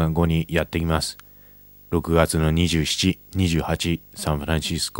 間後にやってきます。6月の27、28、サンフランシス